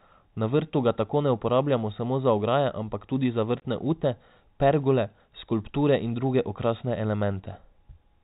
Na vrtu ga tako ne uporabljamo samo za ograje, ampak tudi za vrtne ute, pergole, skulpture in druge okrasne elemente.